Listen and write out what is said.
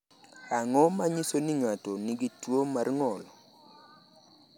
Ang’o ma nyiso ni ng’ato nigi tuwo mar ng’ol?